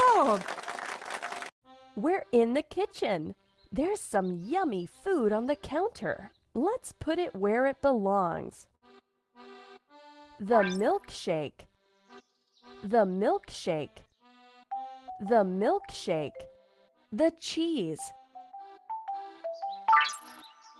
job! We're in the kitchen. There's some yummy food on the counter. Let's put it where it belongs. The milkshake. The milkshake. The milkshake. The cheese.